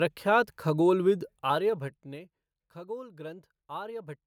प्रख्यात खगोलविद आर्यभट्ट ने खगोल ग्रन्थ आर्यभट्टयम्